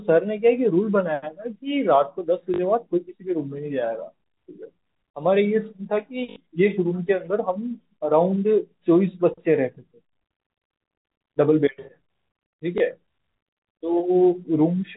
sir ने क्या है कि रूल बनाया था कि रात को दस बजे बाद कोई किसी के रूम में नहीं जाएगा ठीक है हमारे ये सीन था कि एक रूम के अंदर हम अराउंड चौबीस बच्चे रहते थे डबल बेड है ठीक है तो रूम